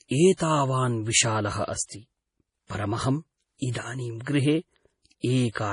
एतावान् विशालः अस्ति, परमहं इदानीम् गृहे एकाकी